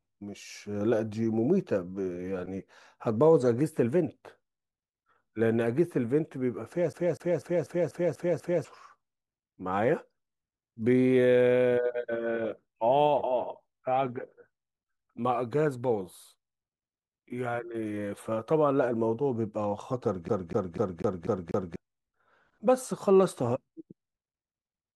مش لا دي مميتة ب- يعني هتبوظ أجهزة الفنت لأن أجهزة الفنت بيبقى فيها سنسور معايا بي اه اه آه، عج- مع جهاز بوظ يعني فطبعا لا الموضوع بيبقى خطر جدا بس خلصتها